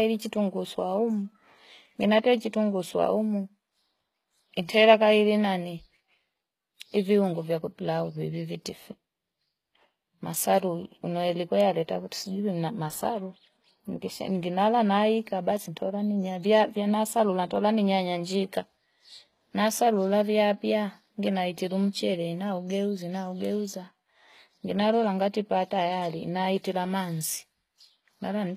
vaili chitunguu swaumu ninatoi chitunguu swaumu itera kailinenani iviungo vya kupilau vivitifu, masalu unilikweale leta kweti kuna masalo ningesha nala naika basi ntola ninya vya vyanasalo ntola i nyanya njiika nasalula viapya ngilaitulu mchele naugeuza naugeuza nginalola ngatipa tayali naitila manzi natilia